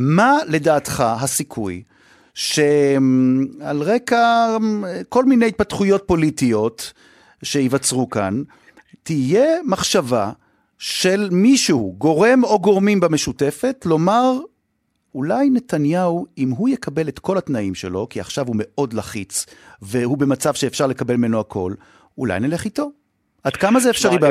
מה לדעתך הסיכוי שעל רקע אמ, כל מיני התפתחויות פוליטיות שייווצרו כאן, תהיה מחשבה של מישהו, גורם או גורמים במשותפת, לומר, אולי נתניהו, אם הוא יקבל את כל התנאים שלו, כי עכשיו הוא מאוד לחיץ, והוא במצב שאפשר לקבל ממנו הכל, אולי נלך איתו. עד כמה זה אפשרי לא.